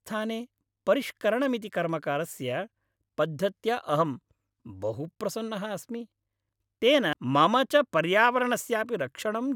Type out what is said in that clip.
स्थाने परिष्करणमिति कर्मकरस्य पद्धत्या अहं बहु प्रसन्नः अस्मि। तेन मम च पर्यावरणस्यापि रक्षणं